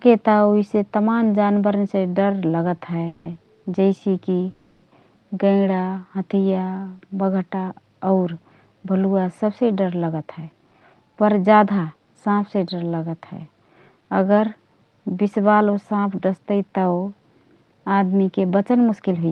त उइसे तमान जानबरनसे डर लगत हए, जैसि कि गैडा, हथिया, बघटा और भलुवा । सबसे डर त लगत हए, पर जाधा साँपसे डर लागत हए । अगर बिषबालो साँप डसदै तओ आदमीके बचन मुस्किल